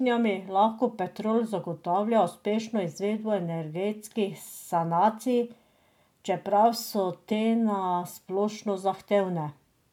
lahko Petrol zagotavlja uspešno izvedbo energetskih sanacij, čeprav so te na splošno zahtevne.